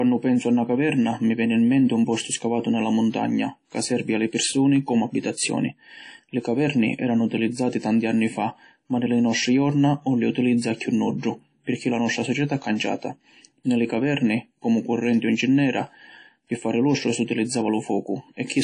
Quannu pensu a na caverna mi veni in menti un postu scavatu ni la muntagna, ca servi a li pirsuni comu abbitazioni. Li caverni eranu utilizzati tanti anni fa ma ni li nostri jorna ‘un li utilizza chiù nuddu pirchì la nostra società è canciata. Ni li caverni, comu currenti ‘un ci n’era, pi fari lustru si utilizzava lu focu e chissu